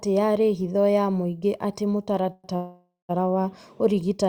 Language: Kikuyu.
atĩ yaarĩ hitho ya mũingĩ atĩ mũtaratara wa ũrigitani